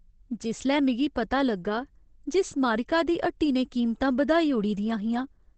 जिसलै मिगी पता लग्गा जे स्मारिका दी हट्टी ने कीमतां बधाई ओड़ी दियां हियां,